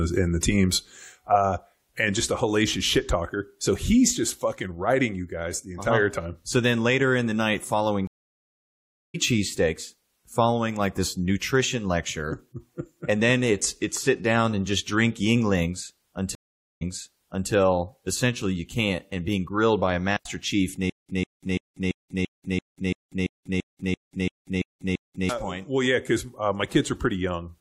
the in the teams, uh, and just a hellacious shit talker. So he's just fucking writing you guys the uh-huh. entire uh-huh. time. So then later in the night, following cheesesteaks. Following like this nutrition lecture, and then it's it's sit down and just drink Yuenglings until essentially you can't and being grilled by a Master Chief Navy uh, point. Well, yeah, because uh, my kids are pretty young,